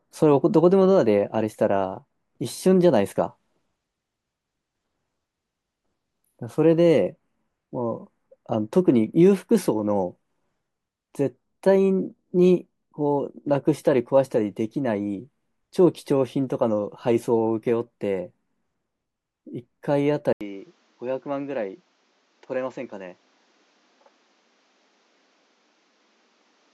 それをどこでもドアであれしたら、一瞬じゃないですか。それで、もう、あの、特に裕福層の、絶対にこうなくしたり壊したりできない超貴重品とかの配送を請け負って、1回あたり500万ぐらい取れませんかね。